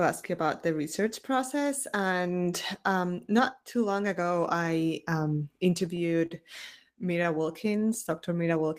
ask you about the research process. And um, not too long ago, I um, interviewed Mira Wilkins, Dr. Mira